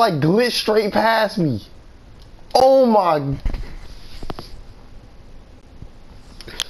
like glitched straight past me. Oh my.